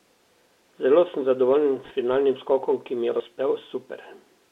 Zelo sem zadovoljen s finalnim skokom, ki mi je uspel super.